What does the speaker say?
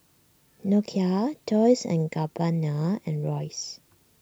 Nokia Dolce and Gabbana and Royce